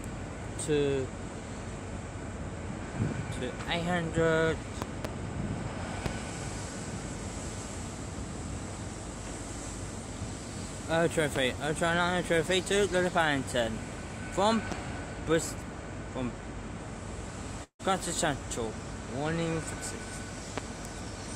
to to 800 Ultra 3 Ultra 9 Ultra 3 2, to 10. from burst from from constant Constantine warning fixes.